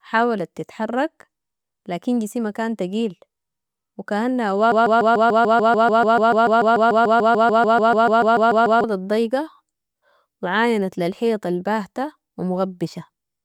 حاولت تتحرك لكن جسيمها كان تقيل وكأنها واقعه الاوضة الضيقة وعاينت للحيط الباهتة ومغبشة